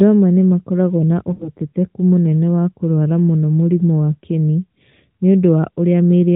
amwe nĩ makoragwo na ũhotekeku mũnene wa kũrwara mũno mũrimũ wa kĩni nĩ ũndũ wa ũrĩa mĩĩrĩ